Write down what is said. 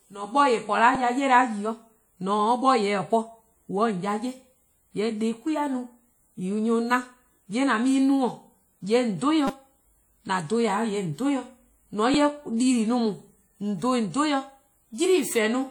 'bir-yor-eh: :po 'da ya 'ye 'da yi-' :mor :on :taa 'de 'bor-yor'-eh po :on 'ye-a :on ya 'ye, :yee' deh 'kwi-a no-a nyor+-a na-' :an mu-ih :no :yee' dhe-ih dih, :an dhen-a :yee' :an dhe-ih' dih. :mo :mor :on 'ye dii-dih: 'i ldaa :yee' :on dhen-' :on dhe-ih dih, 'ylii' 'i,